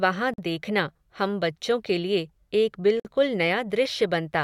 वहां देखना, हम बच्चों के लिए, एक बिल्कुल नया दृश्य बनता